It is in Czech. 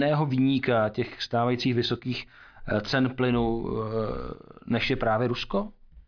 jiného výníka těch stávajících vysokých eh, cen plynu, než je právě Rusko?